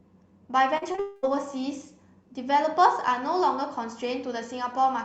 by venturing overseas developers are no longer constrained to the Singapore